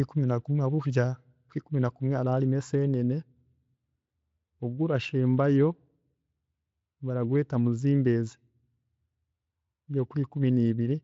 nogwiikumi nagumwe habwokugira ngu okwiikumi nakumwe haraba harimu eseenene, ogurashembayo baragweeta muziimbeezi, guri ogwikumi nebiri